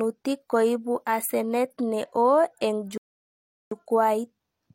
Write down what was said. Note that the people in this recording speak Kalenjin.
koibu asenet neo eng Jukwait